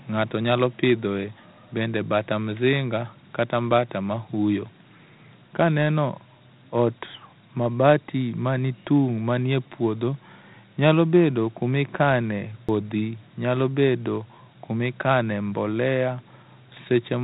kata mbata msinga kata mbata mafuyo. Kaneno ot mabati manitung' manie puodho nyalo bedo kuma ikane kodhi, nyalo bedo kuma ikane mbolea seche